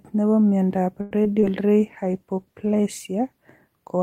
nebo miondap radial ray hypoplasia